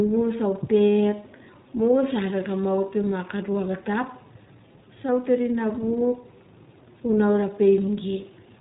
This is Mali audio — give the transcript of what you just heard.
muchuras sa utet. Muchuras sa karacham ma ut pe ia kaducha ka tap una ura paemgi,